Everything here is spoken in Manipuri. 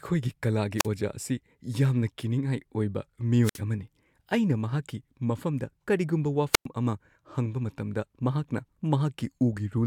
ꯑꯩꯈꯣꯏꯒꯤ ꯀꯂꯥꯒꯤ ꯑꯣꯖꯥ ꯑꯁꯤ ꯌꯥꯝꯅ ꯀꯤꯅꯤꯡꯉꯥꯏ ꯑꯣꯏꯕ ꯃꯤꯑꯣꯏ ꯑꯃꯅꯤ꯫ ꯑꯩꯅ ꯃꯍꯥꯛꯀꯤ ꯃꯐꯝꯗ ꯀꯔꯤꯒꯨꯝꯕ ꯋꯥꯐꯝ ꯑꯃ ꯍꯪꯕ ꯃꯇꯝꯗ ꯃꯍꯥꯛꯅ ꯃꯍꯥꯛꯀꯤ ꯎꯒꯤ